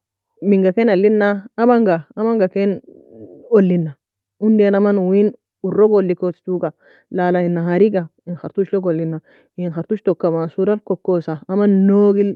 minga ken alina? Amanga amanga ken ollina, undan aman uien uorrog ollikesoga لا لا in nahariga in khartushlog ollina, in khartushtoka masural kokosa aman nougil